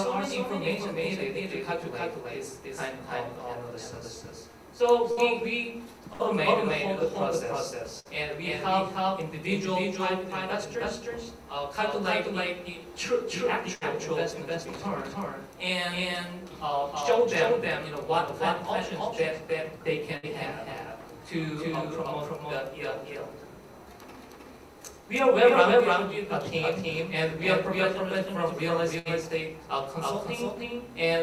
are so many information needed to calculate this kind of analysis. So we automated the whole the process, and we help individual private investors uh, calculate the, the actual investment return and uh, show them you know, what kind of options that they can have to uh, promote the yield we are well-rounded uh, team, and we are professionals from real estate uh, consulting and